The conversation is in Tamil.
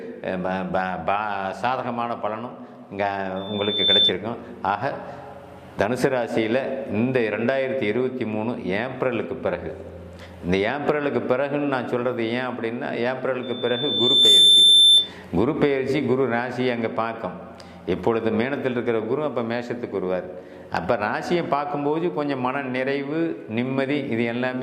சாதகமான பலனும் இங்கே உங்களுக்கு கிடச்சிருக்கும் ஆக தனுசு ராசியில் இந்த ரெண்டாயிரத்தி இருபத்தி மூணு ஏப்ரலுக்கு பிறகு இந்த ஏப்ரலுக்கு பிறகுன்னு நான் சொல்கிறது ஏன் அப்படின்னா ஏப்ரலுக்கு பிறகு குரு பயிற்சி குரு பயிற்சி குரு ராசி அங்கே பார்க்கும் இப்பொழுது மேனத்தில் இருக்கிற குரு அப்போ மேஷத்துக்கு வருவார் அப்போ ராசியை பார்க்கும்போது கொஞ்சம் மன நிறைவு நிம்மதி இது எல்லாமே